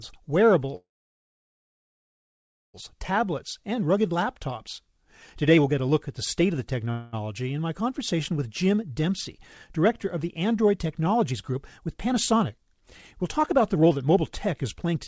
wearables, tablets, and rugged laptops. Today, we'll get a look at the state of the technology in my conversation with Jim Dempsey, director of the Android Technologies Group with Panasonic. We'll talk about the role that mobile tech is playing